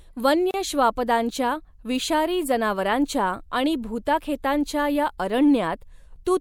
वन्य श्वापदांच्या, विषारी जनावरांच्या आणि भुताखेतांच्या या अरण्यात तू